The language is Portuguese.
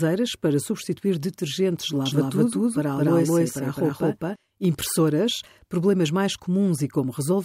caseiras para substituir detergentes lava-tudo para a louça e para a roupa, impressoras, problemas mais comuns e como resolver,